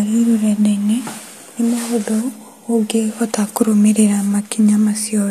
rũrenda-inĩ nĩmũthũ, ũngĩhota kũrũmĩrĩra makinya macio